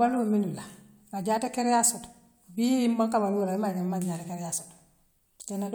balluu min dulaa aye jaatakeriyaa soto, bii ňiŋ maŋ ka waroola almaa je aye ala kariaa soto. Kanaa